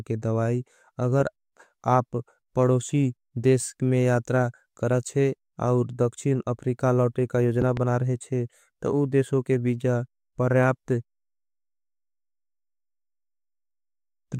जूता अगर आप पड़ोशी देश में यात्रा कर रहे हैं और दक्षिन अफरिका। लोटे का योजना बना रहे हैं तो वो देशों। के बीजा परयाप्ट से